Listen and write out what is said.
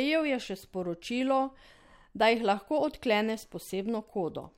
Prejel je še sporočilo, da jih lahko odklene s posebno kodo.